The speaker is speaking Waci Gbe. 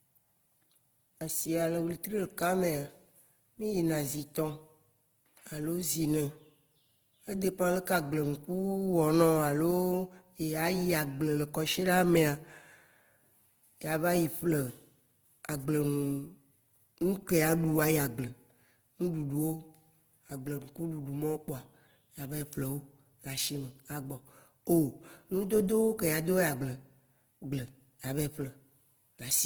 Asia, lé wétri ɖeka méa, mi yina zi etɔ alo zi énɛ. E dépend léké agblénuku wɔ nɔ alo ya yi agblé le kɔsiɖaa méa. A vayi ƒlé agblenu, nukɛ aɖu ayi agblé. Nuɖuɖuwo agblé nuku dudu mawo kpoa, ava yi ƒlé wo lé eshimɛ a gbɔ. O! nudodowo kɛ ado ayi agblé. A vayi ƒlé lé